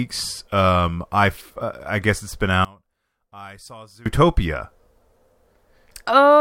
weeks, um, I uh, I guess it's been out. I saw Zootopia. Oh